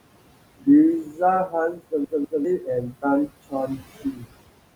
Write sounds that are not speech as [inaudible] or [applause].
Teresa Hsu [unintelligible] and Tan Chuan Jin